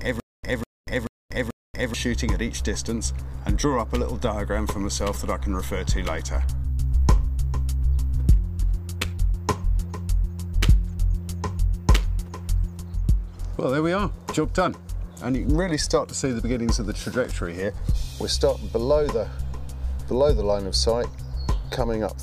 shooting at each distance and draw up a little diagram for myself that I can refer to later. Well, there we are, job done and you can really start to see the beginnings of the trajectory here. we start below the, below the line of sight, coming up